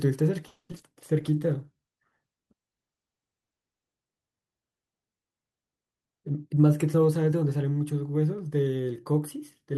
¿Estuviste cerquis- cerquita? M- Más que todo, ¿sabes de dónde salen muchos huesos? Del coxis, de